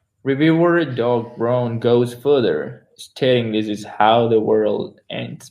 Reviewer Doug Brown goes further, stating this is how the world ends.